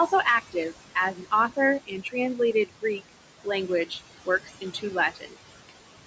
also active as an author, and translated Greek language works into Latin.